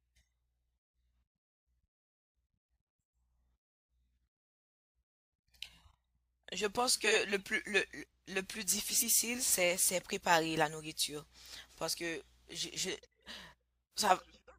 Je pense que le plus, le, le le plus difficile, c'est, c'est préparer la nourriture. Parce que, je, je, ça,